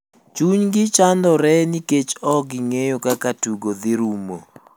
Chuny gi chandore nikech ok gingeyo kaka tugo dhi ruomo.